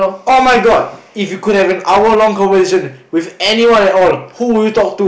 [oh]-my-god if you could have an hour long conversation with anyone at all who would you talk